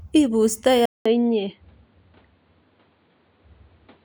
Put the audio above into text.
Ibustoe ano inye?